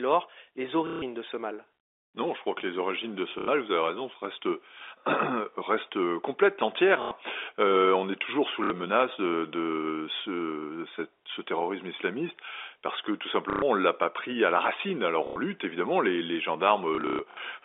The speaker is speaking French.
lors les origines de ce mal non, je crois que les origines de ce mal, vous avez raison, restent, restent complètes, entières. Euh, on est toujours sous la menace de, ce terrorisme islamiste parce que tout simplement on l'a pas pris à la racine. Alors lutte évidemment, les, gendarmes euh, le,